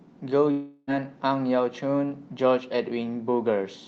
Goh Ang Yau Choon George Edwin Bogaars